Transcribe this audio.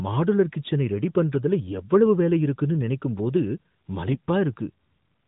Modular கிச்சனை ready பண்ணுறதுல எவ்வளவு வேலை இருக்குன்னு நினைக்கும்போது மலைப்பா இருக்கு.